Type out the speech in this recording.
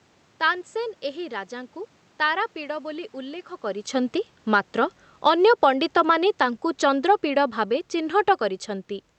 ତାନସେନ୍ ଏହି ରାଜାଙ୍କୁ 'ତାରାପିଡ଼' ବୋଲି ଉଲ୍ଲେଖ କରିଛନ୍ତି, ମାତ୍ର ଅନ୍ୟ ପଣ୍ଡିତମାନେ ତାଙ୍କୁ 'ଚନ୍ଦ୍ରପୀଡ଼' ଭାବେ ଚିହ୍ନଟ କରିଛନ୍ତି ।